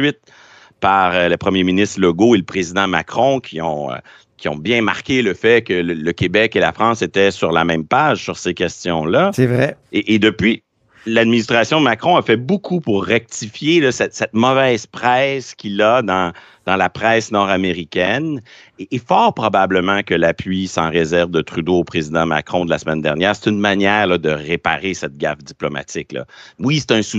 suite par euh, le premier ministre Legault et le président Macron qui ont, euh, qui ont bien marqué le fait que le, Québec et la France étaient sur la même page sur ces questions-là. C'est vrai. et depuis, L'administration Macron a fait beaucoup pour rectifier cette, mauvaise presse qu'il a dans, la presse nord-américaine. Et, fort probablement que l'appui sans réserve de Trudeau au président Macron de la semaine dernière, c'est une manière de réparer cette gaffe diplomatique. Oui, c'est un